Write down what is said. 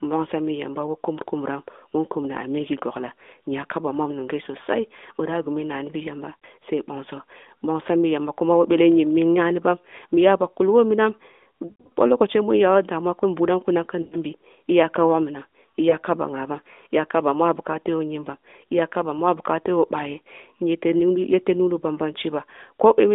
mbongsam in yamba who kum gi muram, who nkum a migi gogla nyaka ba mim nungeh sosai birah gumi nnanibi yamba sai bongsoh mbongsambi yamba kuma who bete nyim mu i nganibam mu iyaba kuli who minam duk wani lokaci mu inyawo damuwa kun budan kunam kun nnabi iyaka wogh minam iyaka ba ngaban iyaka ba mwa bakatam nyimbam, iyaka ba mmwa bukata who baye iyefe nuni banbanci ba ko